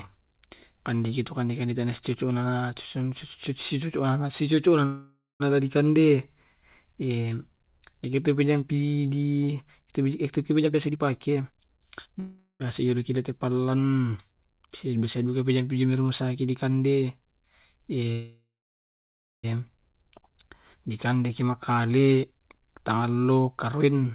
kande itu kan kande tena sicocona cocona dikande. eki tu pi jampi di eki tu pi jampi di biasa dipake biasa tu dipallen. Bisa duka jampina rumah sakit dikandei. dikandei ki makale tallu, karem